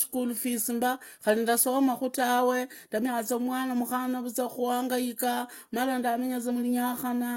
ischool fees mba, khari ndasoma ku tawe, ndamenyanga za mwana muhhana vuza kuangaina, mwanoyo ndamenya za muriangaina,